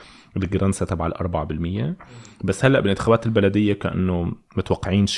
الجرانسة تبع ال 4% بس هلا بالانتخابات البلديه كانه متوقعين شيء